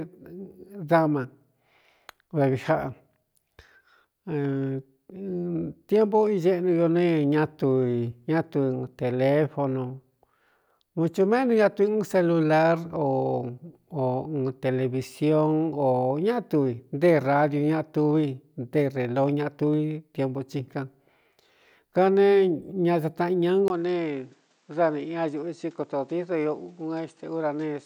dama vevií jáꞌatiempu ieꞌnu o nu ñatu ñátu tēlefonu muthūméꞌnu ñatu ūn celular o o un televisiun o ñatu ntée radiu ñaꞌ tuví ntéé relo ñaꞌa tuí tiempu tsikan kanee ñadataꞌan ñaɨ ngo ne dá nīꞌi ñañuꞌu tí koto diído ūn este uraneés.